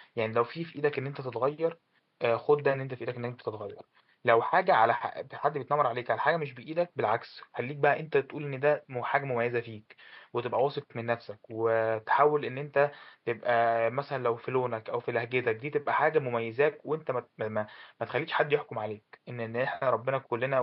يعني لو في في ايدك ان انت تتغير آه، خد ده ان انت في ايدك ان انت تتغير لو حاجه على ح- حد بيتنمر عليك على حاجه مش بايدك بالعكس خليك بقى انت تقول ان ده م- حاجه مميزه فيك وتبقى واثق من نفسك وتحاول ان انت تبقى مثلا لو في لونك او في لهجتك دي تبقى حاجه مميزاك وانت ما ما, ما ما تخليش حد يحكم عليك ان ان احنا ربنا كلنا